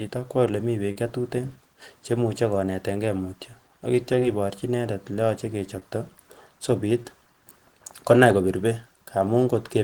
chitoo kwo elemii beek che tuten che imuche konetengee mutyo akityo kiborchi inendet eleyoche kechobto asikopit konae kobir beek amun kot